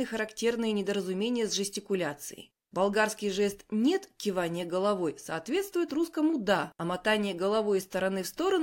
характерные недоразумения с жестикуляцией. Болгарский жест «нет» кивания головой соответствует русскому «да», а мотание головой из стороны в сторону